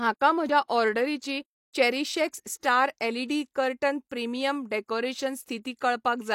म्हाका म्हज्या ऑर्डरीची Cherishx star LED curtain premium decoration स्थिती कळपाक जाय